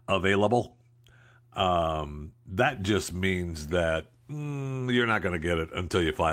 available, um, that just means that mm, you're not going to get it until you file